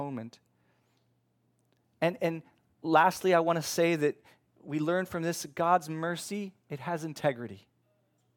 atonement. And, and lastly, I want to say that we learn from this God's mercy, it has integrity.